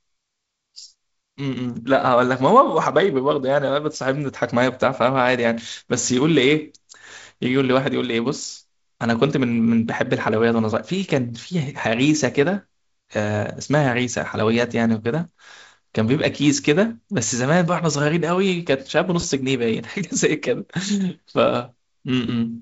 م- م. لا هقول لك ما هو حبايبي برضه يعني انا بتصاحبني تضحك معايا بتاع فاهم عادي يعني بس يقول لي ايه يجي يقول لي واحد يقول لي ايه بص انا كنت من من بحب الحلويات وانا صغير في كان في هريسه كده آه اسمها هريسه حلويات يعني وكده كان بيبقى كيس كده بس زمان بقى احنا صغيرين قوي كانت مش عارف نص جنيه باين حاجه زي كده ف م -م.